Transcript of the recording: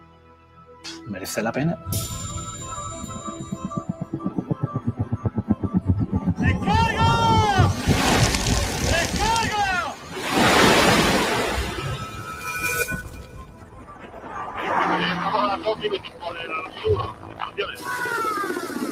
¿merece la pena?